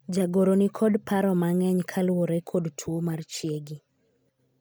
jagoro nikod paro mang'eny kaluwore kod tuo mar chiegi